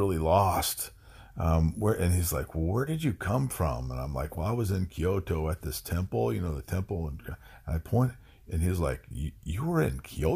really lost. Um, where and he's like, well, where did you come from? And I'm like, well, I was in Kyoto at this temple, you know, the temple. And I point, and he's like, you were in